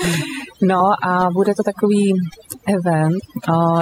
no a bude to takový event eh,